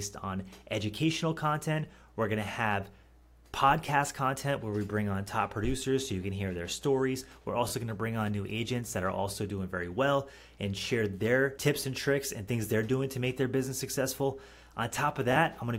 on educational content. We're going to have podcast content where we bring on top producers so you can hear their stories. We're also going to bring on new agents that are also doing very well and share their tips and tricks and things they're doing to make their business successful. On top of that, I'm going to